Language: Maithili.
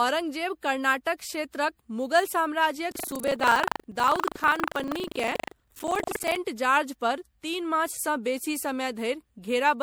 औरङ्गजेब कर्नाटक क्षेत्रक मुगल साम्राज्यक सुबेदार दाऊद खान पन्नीकेँ फोर्ट सेंट जार्ज पर तीन माससँ बेसी समय धरि घेराबन्दी